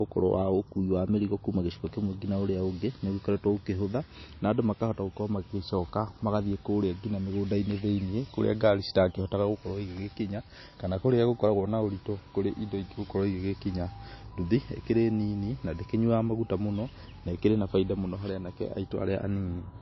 kuwa mĩrigo kuuma gĩcigo kĩmwe nginya ũrĩa ũngĩ nĩũkoretwe ũkĩhũtha na andũ makahota magĩcoka magathii nginya mĩgũndainĩ thĩinĩ kũrĩa ngari cirakĩhota ĩgĩgĩkinya kana kũrĩa kũgĩkoragwo na maũritũ kũrĩa ingĩgĩkinya, nduthi nĩ nini na ndĩkĩnyuaga magutha mũno na ĩkĩrĩ na baida mũno harĩ anake anini.